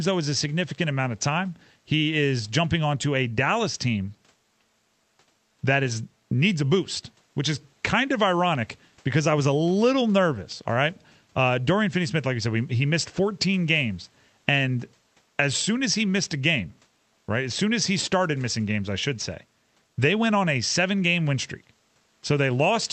though, is a significant amount of time. He is jumping onto a Dallas team that is needs a boost, which is kind of ironic because I was a little nervous. All right. Uh, Dorian Finney Smith, like I said, we, he missed 14 games. And as soon as he missed a game, right, as soon as he started missing games, I should say, they went on a seven game win streak. So they lost